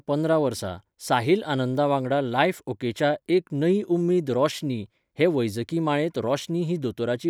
पंदरा वर्सा, साहिल आनंदा वांगडा लायफ ओकेच्या एक नयी उम्मीद रोशनी, हे वैजकी माळेंत रोशनी ही दोतोराची